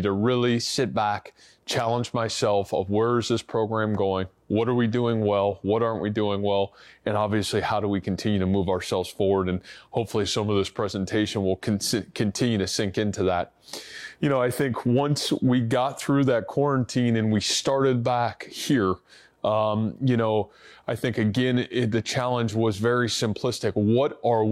to really sit back, challenge myself of where is this program going? What are we doing well? What aren't we doing well? And obviously, how do we continue to move ourselves forward? And hopefully some of this presentation will con- continue to sink into that. You know, I think once we got through that quarantine and we started back here, um, you know, I think again, it, the challenge was very simplistic. What are